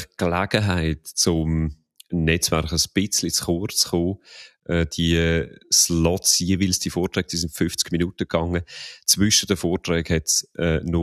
Gelegenheit, zum Netzwerk ein bisschen zu kurz zu kommen äh, die Slots jeweils, die Vorträge, die sind 50 Minuten gegangen. Zwischen den Vorträgen hat es äh, nur